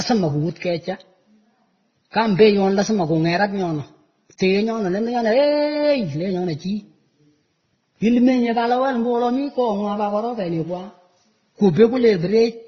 lasima kuwut kecha kambehyon losina kungerat nyonah teah nyonah lendah eeh lenyonah chih ilimenyih nyeh pat lawal mbo wolo mih kongwah pat yhorofeni kwah kupekuh the prech